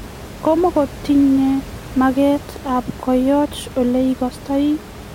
komkotinye maget ab koyoch ole ikastoi